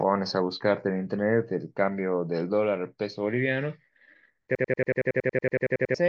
pones a buscarte en internet el cambio del dólar al peso boliviano, Te 96